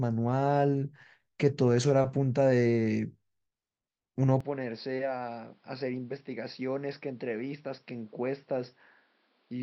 manual, que todo eso era a punta de uno ponerse a, a hacer investigaciones, que entrevistas, que encuestas,